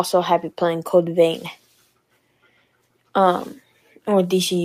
also happy playing Code Vein. Um, or DC